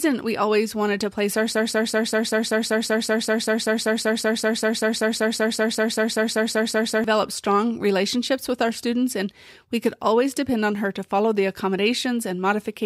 reason we always wanted to place our developed strong relationships with our students, and we could always depend on her to follow the accommodations and modifications